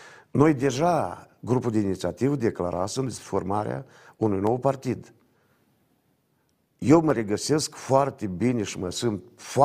noi deja, grupul de inițiativă, declarasem despre formarea unui nou partid. Eu mă regăsesc foarte bine și mă simt foarte